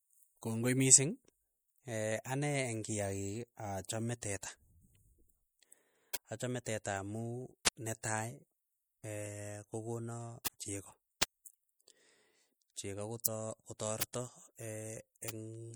Kongoi mising ane eng' kiakik achame teta, achame teta amu netai kokona cheko, cheko kota kotareto eng'